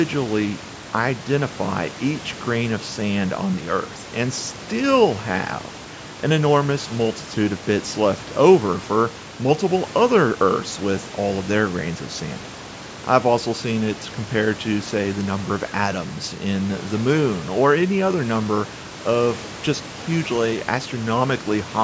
individually identify each grain of sand on the Earth and still have an enormous multitude of bits left over for multiple other Earths with all of their grains of sand. I've also seen it compared to, say, the number of atoms in the moon or any other number of just hugely astronomically